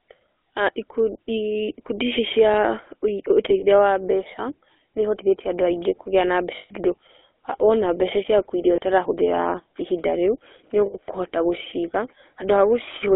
Ikundi iiku, ikundi ici cia uig, ũtethia wa mbeca, nĩihotithĩtie andũ aingĩ kũgĩa na mbeca tondũ, wona mbeca ciaku iria ũtarahũthĩra, ihinda rĩu, nĩũkũhota gũciga, handũ ha gũcihũthĩra